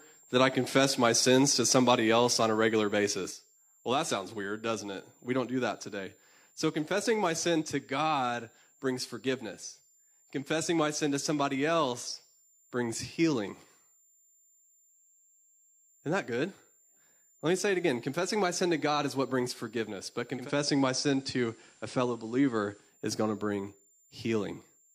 that I confess my sins to somebody else on a regular basis. Well, that sounds weird, doesn't it? We don't do that today. So confessing my sin to God brings forgiveness. Confessing my sin to somebody else brings healing. Isn't that good? Let me say it again. Confessing my sin to God is what brings forgiveness, but confessing my sin to a fellow believer is going to bring healing.